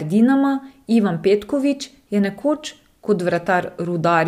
Dinama Ivan Petković je nekoč kot vratar Rudarja